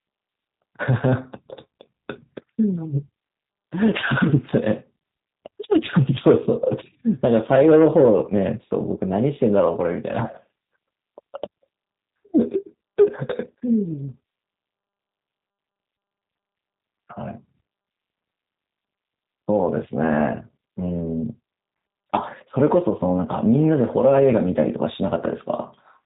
そうですね。そうそうそう。なんか最後の方ね、ちょっと僕何してんだろう、これみたいな。うんはい。そうですね。うん。あ、それこそ、そのなんか、みんなでホラー映画見たりとかしなかったですか